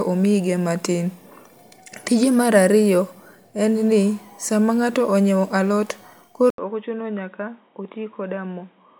omiige matin. Tije mar ariyo, en ni sama ngáto onyiewo alot, koro ok ochuno nyaka oti koda mo.